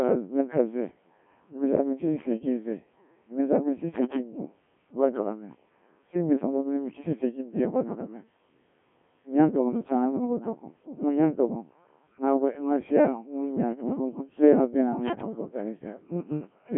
amen ka zei, amesa men siseiki zei amesamen sisei ki gũ ngu adokam asi mesambomenmen ki sisei ki bewe gu adokamen nya dokan ngho nu tsarhã ngwii ngho gu duka ngho. ko kuma ngho nya dokan ngho ngha ashiya, ngho nya kama gee ngho nya kama gɛɛ ngho utare iseh. ĩĩ a